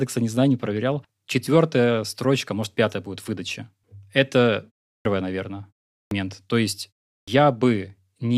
Яндекса не знаю, не проверял. Четвертая строчка, может, пятая будет в выдаче. Это первый, наверное, момент. То есть я бы